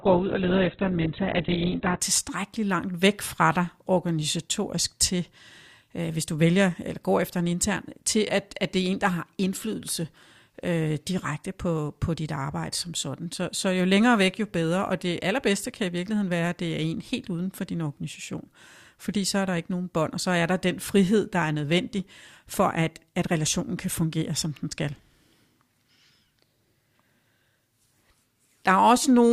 går ud og leder efter en mentor, at det er en, der er tilstrækkeligt langt væk fra dig organisatorisk til, øh, hvis du vælger eller går efter en intern, til at, at det er en, der har indflydelse øh, direkte på, på dit arbejde som sådan. Så, så jo længere væk, jo bedre, og det allerbedste kan i virkeligheden være, at det er en helt uden for din organisation. Øh, fordi så er der ikke nogen bånd, og så er der den frihed, der er nødvendig for, at, at relationen kan fungere, som den skal. Der er også